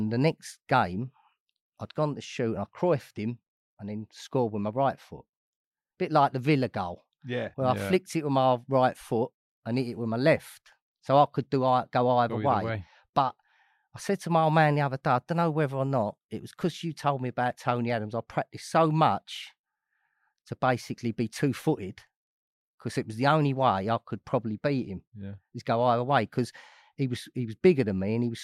And the next game, I'd gone to shoot and I croifed him and then scored with my right foot. Bit like the Villa goal. Yeah. Where yeah. I flicked it with my right foot and hit it with my left. So I could do I go either, either way. way. But I said to my old man the other day, I don't know whether or not it was because you told me about Tony Adams. I practiced so much to basically be two footed because it was the only way I could probably beat him. Yeah, is go either way because he was he was bigger than me and he was